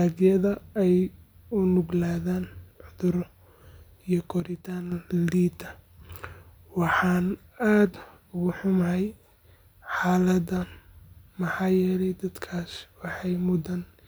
dalagyada ay u nuglaadaan cudurro iyo koritaan liita. Waxaan aad uga xumahay xaaladdan, maxaa yeelay dadkaasi waxay mudan